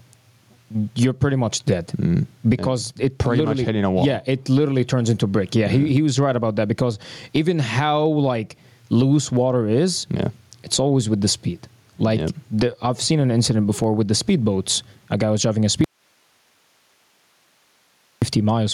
you're pretty much dead mm. because yeah. it pretty much hitting a wall. Yeah, it literally turns into brick. Yeah, he, he was right about that because even how like loose water is, yeah. it's always with the speed. Like yeah. the, I've seen an incident before with the speedboats. A guy was driving a speedboat 150 miles